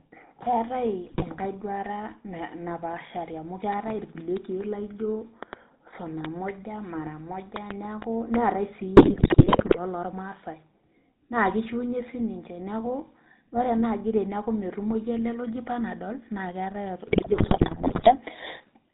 Keetae enkae duata napaashari amu keetae irkulie keek laijo sonamoja, maramoja neeku neetae siii irkeek kulo lormasai. naa kishiunye sii ninche neeku ore naaji pee metumoyu ele oji Panadol naa keetae elaijo sonamoja